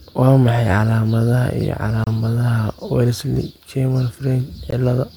Waa maxay calaamadaha iyo calaamadaha Wellesley Carmen French ciladha?